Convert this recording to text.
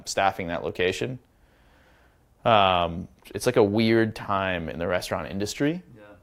staffing that location. Um, it's like a weird time in the restaurant industry